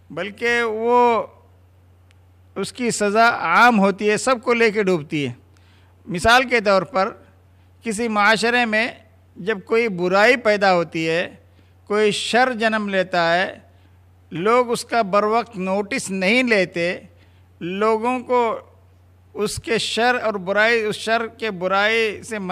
बल्कि वो उसकी सज़ा आम होती है सबको ले कर डूबती है मिसाल के तौर पर किसी माशरे में जब कोई बुराई पैदा होती है कोई शर जन्म लेता है लोग उसका बर वक्त नोटिस नहीं लेते लोगों को उसके शर और बुराई उस शर के बुराई से